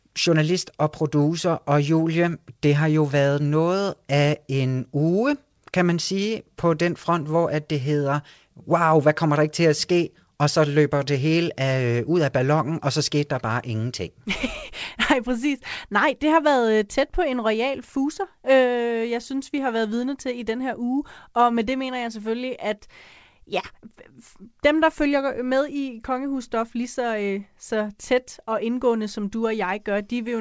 journalist og producer. Og Julie, det har jo været noget af en uge, kan man sige, på den front, hvor at det hedder, wow, hvad kommer der ikke til at ske? Og så løber det hele af, øh, ud af ballonen, og så skete der bare ingenting. Nej, præcis. Nej, det har været øh, tæt på en royal fuser, øh, jeg synes, vi har været vidne til i den her uge. Og med det mener jeg selvfølgelig, at ja, dem der følger med i kongehusstof lige så, øh, så tæt og indgående som du og jeg gør, de vil jo